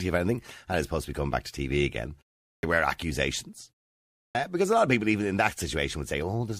of anything and is supposed to be coming back to TV again? They were accusations. Uh, because a lot of people, even in that situation, would say, oh, there's